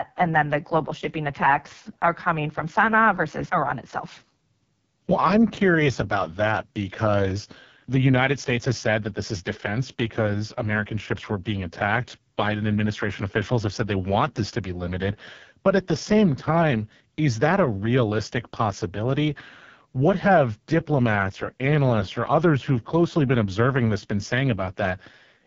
and then the global shipping attacks are coming from Sana'a versus Iran itself. Well, I'm curious about that because the United States has said that this is defense because American ships were being attacked. Biden administration officials have said they want this to be limited. But at the same time, is that a realistic possibility? What have diplomats or analysts or others who've closely been observing this been saying about that?